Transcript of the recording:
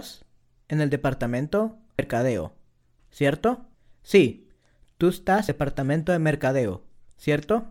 en el departamento mercadeo. ¿cierto? Sí, tú estás departamento de mercadeo, ¿cierto?